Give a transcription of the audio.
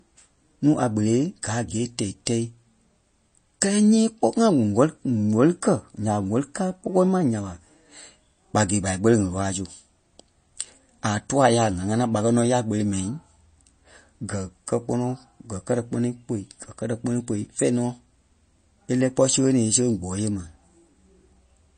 núu a kpelei gaa gîe tɛi-tɛ́i. Kɛ́lɛ nyii kpɔ́ ŋa wɛ́li- wɛ́li kɛ̀ nya ɓa wɛ́li káa kpɔ́ kpɔɔi ma nya ɓa, ɓa ge-gbaa kpele ɣele-waa su a tua ya a ŋa ŋanaa ɓa kɛ́ nɔ ya kpele mɛi gɛ̀ kɛ̀ kpɔnɔ gɛ̀ kɛtɛ kpɔnɔ íkôi, gɛ̀ kɛtɛ kpɔnɔ ikôi fɛ̂ɛ nɔ é lɛ́ɛ kpɔ́ sẽŋ-ni e sẽŋ gbɔyêei mai.